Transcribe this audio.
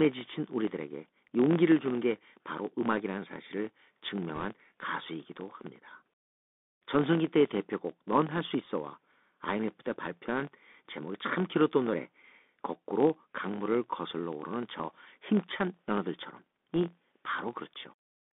지친 우리들에게 용기를 주는 게 바로 음악이라는 사실을 증명한 가수이기도 합니다. 전성기 때의 대표곡 넌 할 수 있어와 IMF 때 발표한 제목이 참 길었던 노래 거꾸로 강물을 거슬러 오르는 저 힘찬 연어들처럼 이 바로 그렇죠.